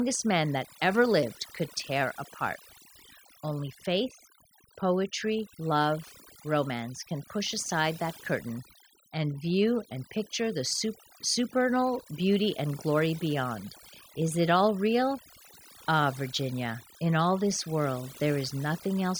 men that ever lived, could tear apart. Only faith, poetry, love, romance can push aside that curtain and view and picture the super supernal beauty and glory beyond. Is it all real? Ah, Virginia, in all this world, there is nothing else